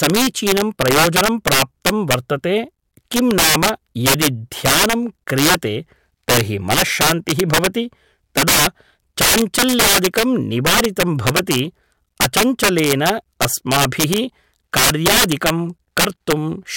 समीचीनं प्रयोजनं प्राप्तं वर्तते किं नाम यदि ध्यानं क्रियते तर्हि मनःशान्तिः भवति तदा चाञ्चल्यादिकं निवारितं भवति अचञ्चलेन अस्माभिः कार्यादिकं कर्तुं